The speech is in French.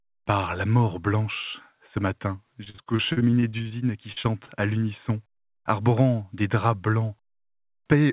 par la mort blanche, ce matin, jusqu'aux cheminées d'usines qui chantent à l'unisson, arborant des draps blancs. Paix